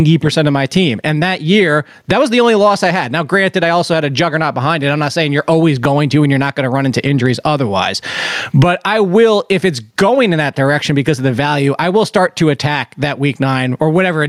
90% of my team. And that year, that was the only loss I had. Now, granted, I also had a juggernaut behind it. I'm not saying you're always going to and you're not going to run into injuries otherwise. But I will, if it's going in that direction because of the value, I will start to attack that week nine or whatever it